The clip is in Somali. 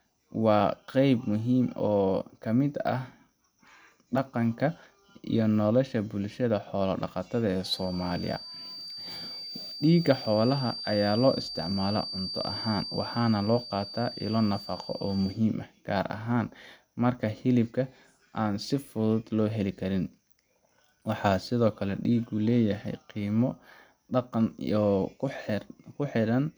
waaa qeyb muhiim ah oo kamiid ah daqanka iyo noloshaa bulshaada somaliya, diga xolaha aya lo isticmala cunto ahan waxana loqataa dilo nafaqo oo muhiim ah oo an sifuudud lo heli karin, waxaa sithokale digu u leyahay qimo daqan iyo kuxiran